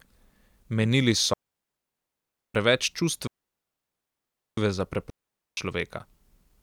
Menili so, preveč čustvene za človeka.